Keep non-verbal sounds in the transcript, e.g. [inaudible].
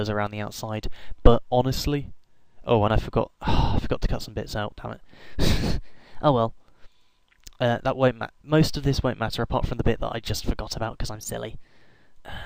around the outside, but honestly, Oh, and I forgot. Oh, [sighs] I forgot to cut some bits out. Damn it. [laughs] oh well. Uh, that won't matter. Most of this won't matter, apart from the bit that I just forgot about because I'm silly. [sighs]